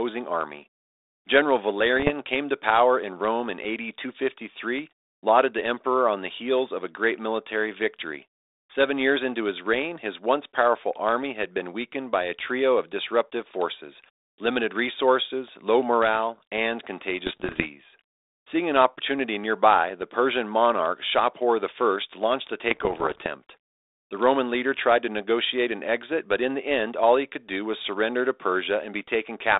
opposing army. General Valerian came to power in Rome in AD 253, lauded the emperor on the heels of a great military victory. Seven years into his reign, his once powerful army had been weakened by a trio of disruptive forces limited resources, low morale, and contagious disease. Seeing an opportunity nearby, the Persian monarch Shapur I launched a takeover attempt. The Roman leader tried to negotiate an exit, but in the end, all he could do was surrender to Persia and be taken